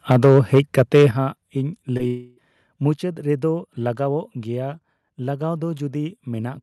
ᱟᱫᱚ ᱦᱮᱡ ᱠᱟᱛᱮ ᱦᱟᱸᱜ ᱤᱧ ᱞᱟᱹᱭᱟᱹᱧ᱾ ᱢᱩᱪᱟᱹᱫ ᱨᱮᱫᱚ ᱞᱟᱜᱟᱣᱚᱜ ᱜᱮᱭᱟ ᱞᱟᱜᱟᱣ ᱫᱚ ᱡᱩᱫᱤ ᱢᱮᱱᱟᱜ